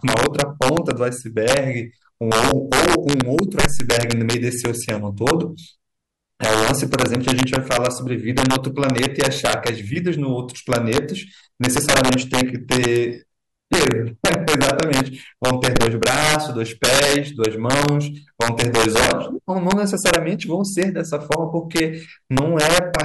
uma outra ponta do iceberg, um, ou, ou um outro iceberg no meio desse oceano todo. É o lance, por exemplo, que a gente vai falar sobre vida no outro planeta e achar que as vidas no outros planetas necessariamente têm que ter Ex- Exatamente. Vão ter dois braços, dois pés, duas mãos, vão ter dois olhos. Não, não necessariamente vão ser dessa forma, porque não é parte,